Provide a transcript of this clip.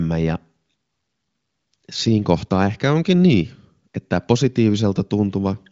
enemmän. Ja siinä kohtaa ehkä onkin niin, että positiiviselta tuntuva